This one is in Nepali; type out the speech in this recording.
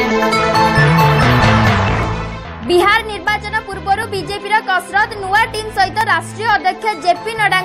बीजेपी कसरत नुआ टीम सहित राष्ट्रीय अध्यक्ष जेपी नड्डा